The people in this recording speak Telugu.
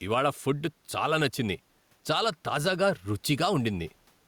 ఇవాళ ఫుడ్ చాలా నచ్చింది. చాలా తాజాగా, రుచిగా ఉండింది.